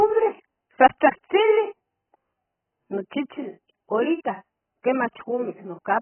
inombre sastsahtsili nochichi horita quemach omic